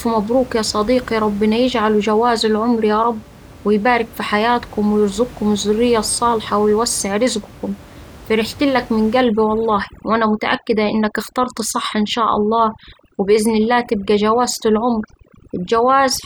مبروك يا صديقي ربنا يجعله جواز العمر يارب ويبارك في حياتكم ويرزقكم الذرية الصالحة ويوسع رزقكم، فرحتلك من قلبي والله وأنا متأكدة إنك اخترت صح إن شاء الله وبإذن الله تبقا جوازة العمر. الجواز